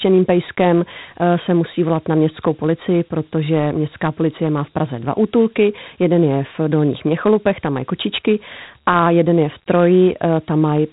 pejskem se musí volat na městskou policii, protože městská policie má v Praze dva útulky. Jeden je v Dolních Měcholupech, tam mají kočičky, a jeden je v Troji, tam mají